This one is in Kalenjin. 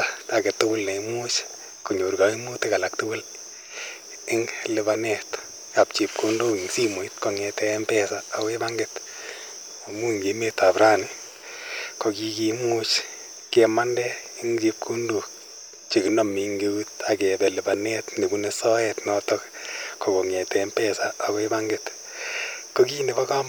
agetugul neimuch konyor koimutik alak tugul eng lipanetab chepkondok kong'eten M-pesa akoi bankit amun eng emetab raini kokikimuch kemande en chepkondok chekinome eng eut akebe lipanet notok nebune soet noto ko kong'eten M-pesa akoi Bankit ko kit